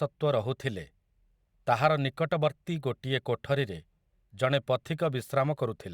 ବୋଧିସତ୍ୱ ରହୁଥିଲେ, ତାହାର ନିକଟବର୍ତ୍ତୀ ଗୋଟିଏ କୋଠରିରେ ଜଣେ ପଥିକ ବିଶ୍ରାମ କରୁଥିଲା